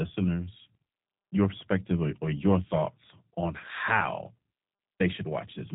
listeners your perspective or, or your thoughts on how they should watch this